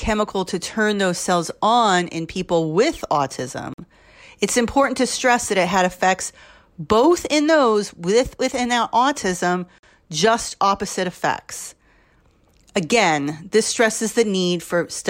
chemical to turn those cells on in people with autism. It's important to stress that it had effects both in those with within autism, just opposite effects. Again, this stresses the need for